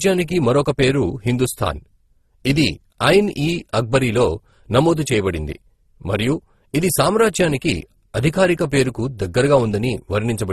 మరొక పేరు హిందూస్తాన్, ఇది ఐన్ ఇ అక్బరిలో నమోదు చేయబడింది, మరియు ఇది సామ్రాజ్యానికి అధికారిక పేరుకు దగ్గరగా ఉందని వర్ణించబడింది.